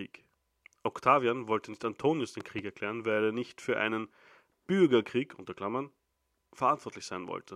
Krieg. Octavian wollte nicht Antonius den Krieg erklären, weil er nicht für einen Bürgerkrieg, unter Klammern, verantwortlich sein wollte.